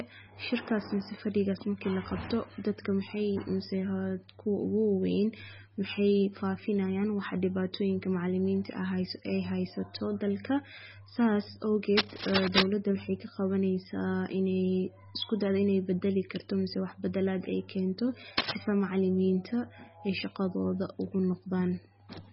Shirkassi mise Fadhigasi marka la qabto, Dadka mise kuwa ogu waweyn, wexey fafinayaan dhibatoyinka hesto macaliminta dalka. Sas awgood, Dawladdu wexey isku dayesa iney badali karo ama wax badalad kento, Sifo Macalliminta shaqadoda ogu noqdan.